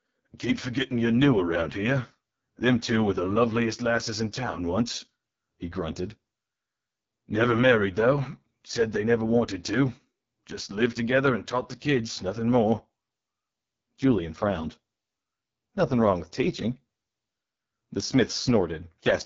Keep forgetting you're new around here. Them two were the loveliest lasses in town once, he grunted. Never married, though. Said they never wanted to. Just lived together and taught the kids, nothing more. Julian frowned. Nothing wrong with teaching. The smith snorted, casting